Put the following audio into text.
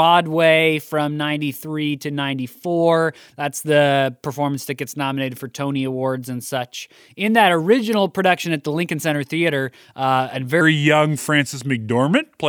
Broadway from 93 to 94. That's the performance that gets nominated for Tony Awards and such such in that original production at the Lincoln Center Theater. Uh, a very young Frances McDormand